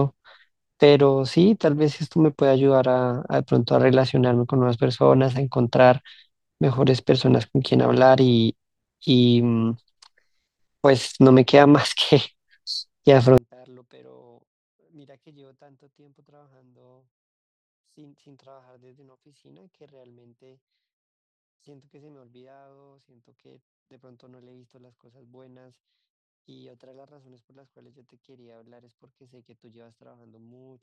Pero sí, tal vez esto me puede ayudar a, a de pronto a relacionarme con nuevas personas, a encontrar mejores personas con quien hablar y, y mm, pues no me queda más que, que afrontarlo. Pero mira que llevo tanto tiempo trabajando sin, sin trabajar desde una oficina que realmente siento que se me ha olvidado, siento que de pronto no le he visto las cosas buenas. Y otra de las razones por las cuales yo te quería hablar es porque sé que tú llevas trabajando muchos